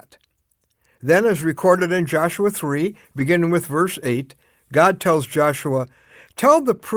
Then, as recorded in Joshua 3, beginning with verse 8, God tells Joshua, Tell the